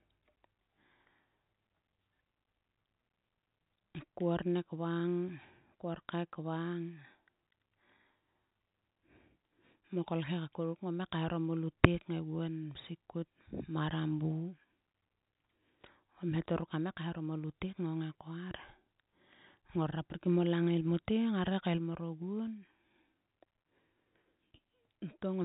ko oraek vang. mo kolkhek akuruk ngom ngai kaeharom o lutek kngaiguon sikut. Marambu. O mhetor ruk kam ngai kaeharom olutek kngongai kngai ko arhe. Ngora prik kim o langial mote. ngare kail mor oguon. To ngom